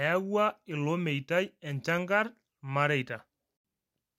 Eyaua ilo meitai enchankar rmareita